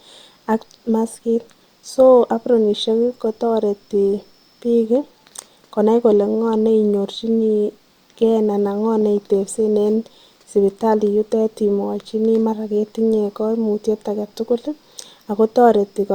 ak maskit so abronisiek kotoreti bik konai kole ngo ne inyorchinige anan ngo neitebsen en sipitali yutet Imuch ketinye kaimutyet age tugul ago toreti